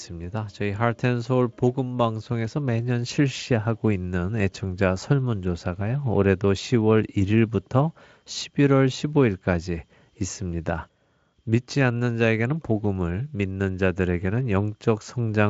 있습니다. 저희 하트앤서울 복음 방송에서 매년 실시하고 있는 애청자 설문조사가요. 올해도 10월 1일부터 11월 15일까지 있습니다. 믿지 않는 자에게는 복음을, 믿는 자들에게는 영적 성장을